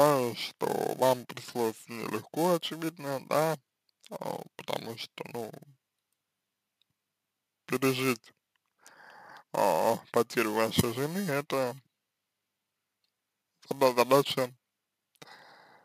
что вам пришлось нелегко, очевидно, да, а, потому что, ну, пережить о потерю вашей жены, это одна задача